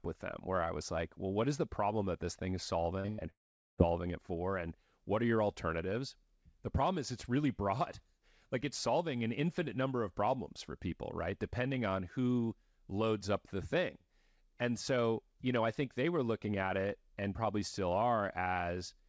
with them where I was like, well, what is the problem that this thing is solving and solving it for and what are your alternatives? The problem is it's really broad. Like it's solving an infinite number of problems for people, right? Depending on who loads up the thing. And so, you know, I think they were looking at it and probably still are as